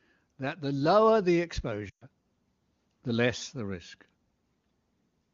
that the lower the exposure, the less the risk.